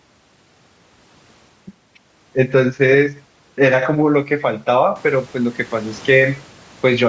Entonces, era como lo que faltaba, pero pues lo que pasa es que, pues yo